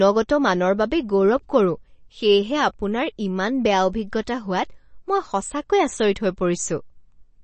গুণগত মানৰ বাবে গৌৰৱ কৰোঁ সেয়েহে আপোনাৰ ইমান বেয়া অভিজ্ঞতা হোৱাত মই সঁচাকৈ আচৰিত হৈ পৰিছো।